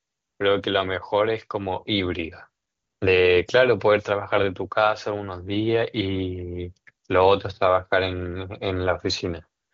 creo que lo mejor es como híbrida. De, claro, poder trabajar de tu casa unos días y lo otro es trabajar en, en la oficina.